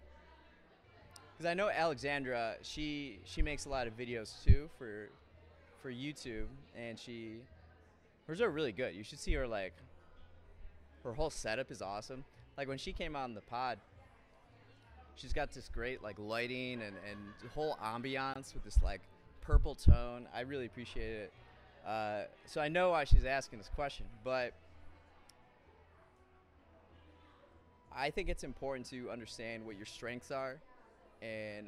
because I know Alexandra, she she makes a lot of videos too for for YouTube, and she hers are really good. You should see her like her whole setup is awesome. Like when she came on the pod, she's got this great like lighting and, and whole ambiance with this like purple tone. I really appreciate it. Uh, so I know why she's asking this question, but I think it's important to understand what your strengths are and